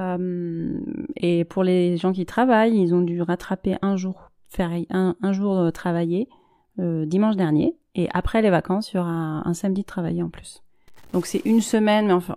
Euh, et pour les gens qui travaillent, ils ont dû rattraper un jour, faire un, jour euh, travailler euh, dimanche dernier. Et après les vacances, il y aura un, samedi de travailler en plus. Donc c'est une semaine, mais